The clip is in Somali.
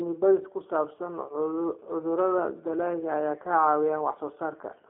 Cilmi-baadhis ku saabsan cudurrada dalagga ayaa ka caawiya wax-soo-saarka.